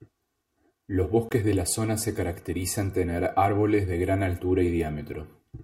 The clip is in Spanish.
Los bosques de la zona se caracterizan tener árboles de gran altura y diámetro.